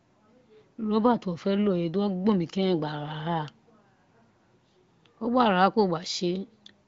rubber ti wo fe lo we di wo gba ra gha kuro gba se